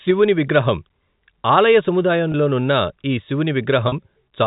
శివుని విగ్రహం ఆలయ సముదాయం లో నున్న ఈ శివుని విగ్రహం